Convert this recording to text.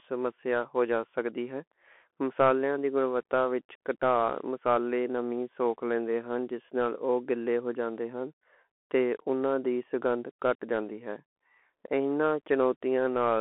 مسئلہ ہو سکدی ہے۔ مصالحے دی گنواٹ وچ گھٹنا، مصالحے نمی سوک لیندے ہن جس نال او گیلے ہو جاندے ہن تے اُنہاں دی سگندھ گھٹ جاندا ہے۔ ایناں چنوتیاں نال